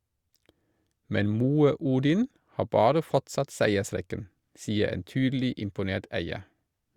Men Moe Odin har bare fortsatt seiersrekken, sier en tydelig imponert eier.